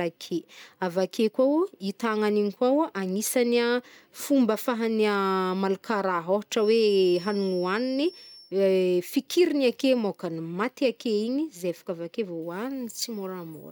ke. Avake kô ny tagnany kôo agnisany fomba fahany malkala ôhtra hoe hanin hoanny fikiriny ekeo môkany maty ekegny zay fôkavake vô hoagniny tsy môramôra.